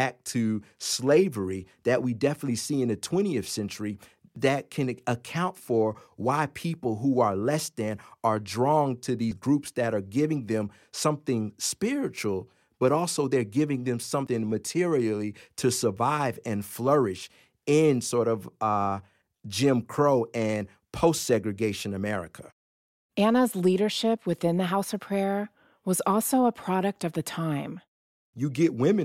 back to slavery that we definitely see in the 20th century that can account for why people who are less than are drawn to these groups that are giving them something spiritual but also they're giving them something materially to survive and flourish in sort of uh, Jim Crow and post segregation America. Anna's leadership within the House of Prayer was also a product of the time. You get women